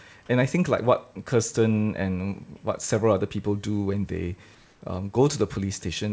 and I think like what Kirsten and what several other people do when they um, go to the police station